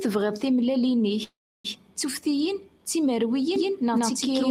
tebɣiḍ timellalin-ik? D tuftiyin, d timerwiyin neɣ d tikiṛucin?